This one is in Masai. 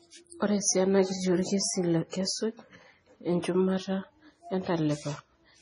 Ore esiana jiti oorkesii kesuj enchumata entalipa